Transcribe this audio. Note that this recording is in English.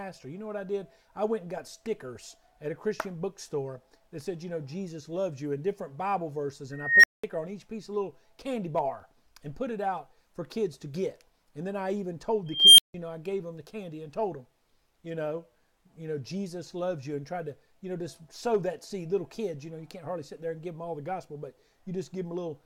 pastor, you know what I did? I went and got stickers at a Christian bookstore that said, you know, Jesus loves you and different Bible verses. sticker on each piece, a little candy bar, and put it out for kids to get. And then I even told you know, I gave them the candy and told them, you know, you know, Jesus loves you and tried to, you know, just sow that seed. Little kids, you know, you can't hardly sit there and give them all the gospel, but you just give them a little